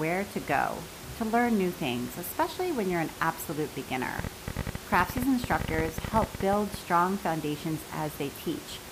where to go to learn new things, especially when you're an absolute beginner. Craftsy's instructors help build strong foundations as they teach,